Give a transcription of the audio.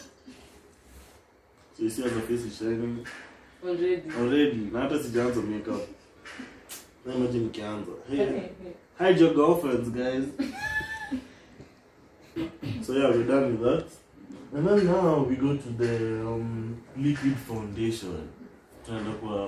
so you see how the face is shining? already already na hata sijaanza makeup imagine nikianza hey, hi your girlfriends guys so yeah we're done with that and then now we go to the um, liquid foundation tunaenda kwa